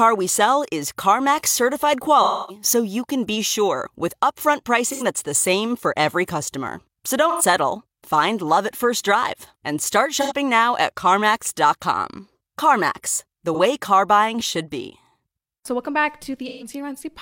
car we sell is CarMax certified quality so you can be sure with upfront pricing that's the same for every customer. So don't settle. Find love at first drive and start shopping now at CarMax.com. CarMax, the way car buying should be. So, welcome back to the NC Rancy